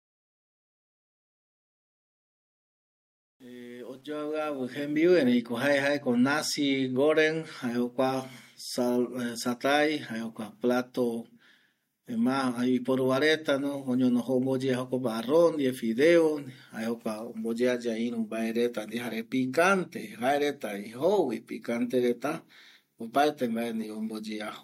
ko kua reta ko jae ˂Hesitation˃ oyuaviavi tembiu erei ko jae nacigorem jae jokua plato ma oiporuva reta omboyea jokope arroz ndie jare fideo, jae jokua omboyea iru mbae reta ndie jare picante opaete mbae ndie ombayao